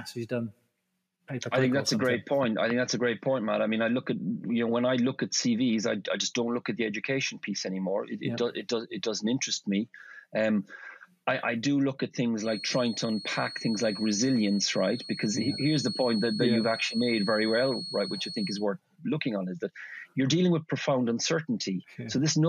who's done I think that's a great point. I think that's a great point, Matt. I mean, I look at you know when I look at CVs, I, I just don't look at the education piece anymore. It, yeah. it does it does it doesn't interest me. Um, I, I, do look at things like trying to unpack things like resilience, right? Because yeah. here's the point that, that yeah. you've actually made very well, right, which I think is worth looking on is that you're dealing with profound uncertainty. Yeah. So this